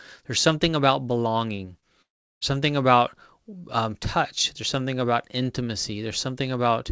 There's something about belonging. something about um, touch. There's something about intimacy. There's something about